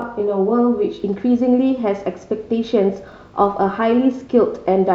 up in a world which increasingly has expectations of a highly skilled and